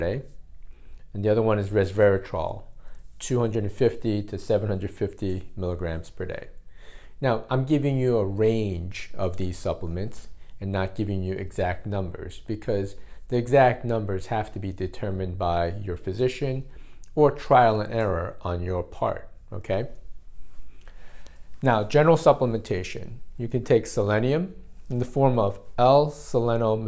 day. And the other one is resveratrol, 250 to 750 milligrams per day. Now, I'm giving you a range of these supplements and not giving you exact numbers because the exact numbers have to be determined by your physician or trial and error on your part, okay? Now, general supplementation. You can take selenium in the form of L-selenomethionine,